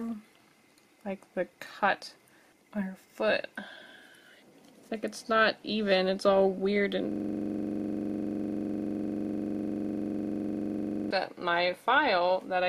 Like the cut on her foot. It's like it's not even, it's all weird and at my file that I